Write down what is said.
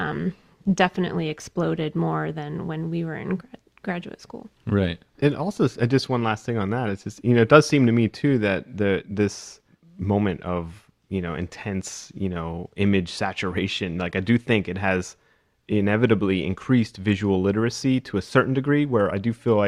um, definitely exploded more than when we were in graduate school. Right. And also just one last thing on that. It's just you know it does seem to me too that the this moment of you know intense you know image saturation like I do think it has inevitably increased visual literacy to a certain degree where I do feel like